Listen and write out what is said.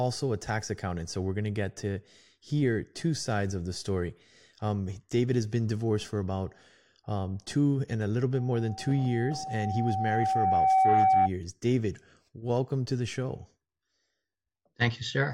also a tax accountant. So, we're going to get to hear two sides of the story. Um, David has been divorced for about um, two and a little bit more than two years, and he was married for about 43 years. David, welcome to the show. Thank you, sir.